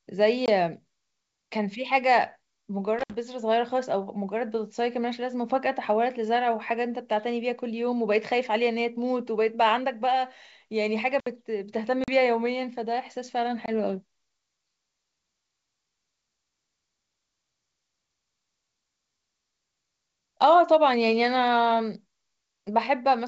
زي كان في حاجة مجرد بذرة صغيرة خالص أو مجرد بتتصاي كمان مش لازمة وفجأة تحولت لزرع وحاجة أنت بتعتني بيها كل يوم وبقيت خايف عليها إن هي تموت وبقيت بقى عندك بقى يعني حاجة بت... بتهتم بيها يوميا فده إحساس فعلا حلو أوي اه طبعا يعني أنا بحب